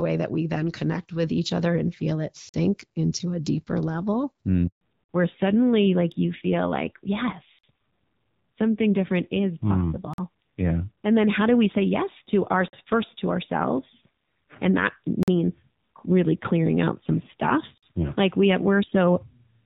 way that we then connect with each other and feel it sink into a deeper level? Mm. Where suddenly, like, you feel like, yes, something different is hmm. possible. Mm. Yeah. And then how do we say yes to our first to ourselves? And that means really clearing out some stuff. Yeah. Like we we're so